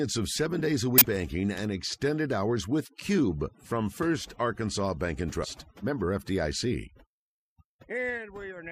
of seven days a banking and extended hours with Cube from First Arkansas Bank and Trust, member FDIC. And we are